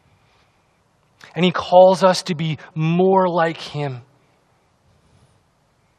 And He calls us to be more like Him.